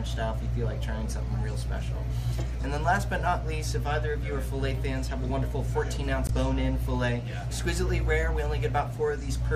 style if you feel like trying something real special. And then last but not least, if either of you are filet fans, have a wonderful 14 ounce bone-in filet. Exquisitely rare, we only get about four of these per